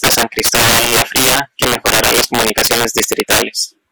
San Cristóbal–La Fría, que mejorará las comunicaciones distritales.